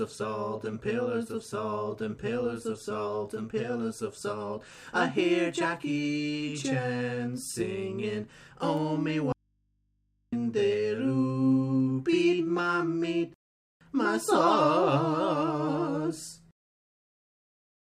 of salt, and pillars of salt, and pillars of salt, and pillars of salt. I hear Jackie Chan singing, Omi oh, shinderu, beat my meat, my soul.